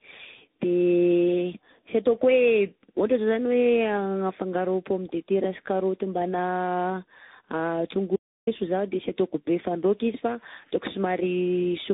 de sy ataoko hoe ohatra zao zany hoe agnafangaro pomme de terra sy karaoty mbanà tongolo maiso zaho de sy ataoko be fandraoka izy fa ataoko somary